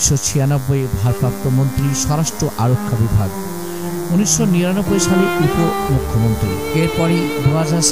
উনিশশো ভারপ্রাপ্ত মন্ত্রী স্বরাষ্ট্র আরক্ষা বিভাগ উনিশশো সালে উপ মুখ্যমন্ত্রী এরপরই দু